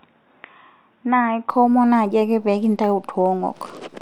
Naai komon naaji ake pee kintau toong'ok